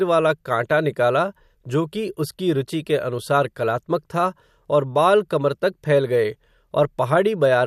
वाला कांटा निकाला, जो कि, उसकी रुचि के अनुसार, कलात्मक था, और बाल कमर तक फैल गए, और पहाड़ी बयार